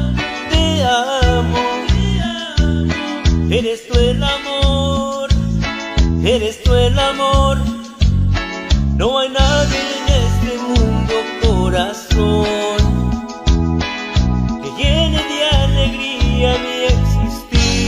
te amo. Eres tú el amor. Eres amor. No hay nadie en este mundo, corazón, que llene de alegría mi existir.